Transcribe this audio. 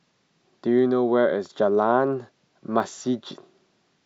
do you know where is Jalan Masjid